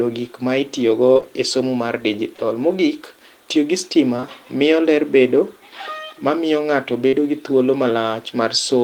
gik ma itiyogo e somo mar digital. Mogik tiyogi stima miyo ler bedo mamio ng'ato bedogi thuolo malach mar somo